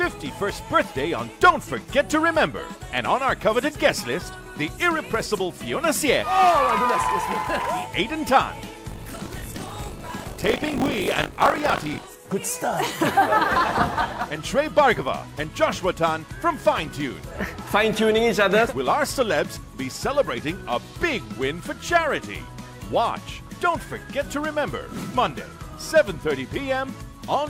51st birthday on Don't Forget to Remember. And on our coveted guest list, the irrepressible Fiona Xie. Oh my goodness, Aden Tan. Tay Ping Hui and Ariati. Good stuff. and Shrey Bhargava and Joshua Tan from Fine Tune. Fine tuning each other. Will our celebs be celebrating a big win for charity? Watch. Don't forget to remember. Monday, 7.30 p.m. on